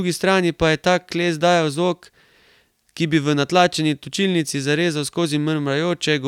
strani pa je tak les dajal zvok, ki bi v natlačeni točilnici zarezal skozi mrmrajoče